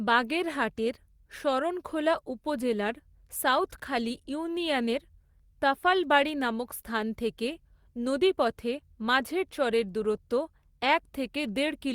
বাগেরহাটের, শরণখোলা উপজেলার সাউথখালী ইউনিয়নের তাফালবাড়ী নামক স্থান থেকে, নদীপথে মাঝের চরের দূরত্ব এক থেকে দেড়